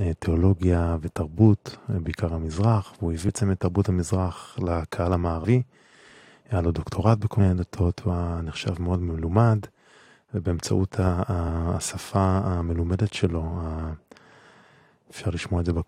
אה, תיאולוגיה ותרבות, אה, בעיקר המזרח, והוא הביא בעצם את תרבות המזרח לקהל המערבי. היה לו דוקטורט בכל מיני דתות, הוא היה נחשב מאוד מלומד, ובאמצעות השפה המלומדת שלו, אפשר לשמוע את זה בקול